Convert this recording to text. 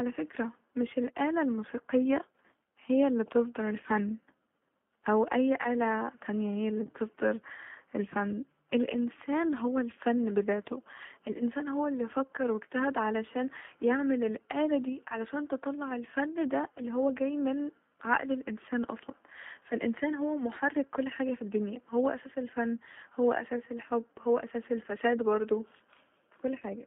على فكرة مش الآلة الموسيقية هي هي اللي بتصدر الفن أو أي آلة تانية هي اللي بتصدر الفن ، الانسان هو الفن بذاته الانسان هو اللي فكر واجتهد علشان يعمل الآلة دي عشان تطلع الفن ده اللي هو جاي من عقل الانسان اصلا ، فالانسان هو محرك كل حاجة ف الدنيا ، هو أساس الفن هو أساس الحب هو أساس الفساد برضه كل حاجة